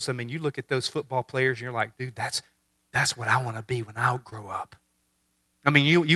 I mean, you look at those football players and you're like, dude, that's, that's what I want to be when I grow up. I mean, you, you